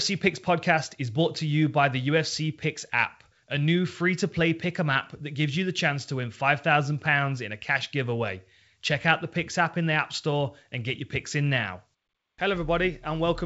UFC Picks podcast is brought to you by the UFC Picks app, a new free to play pick 'em app that gives you the chance to win £5,000 in a cash giveaway. Check out the Picks app in the App Store and get your picks in now. Hello, everybody, and welcome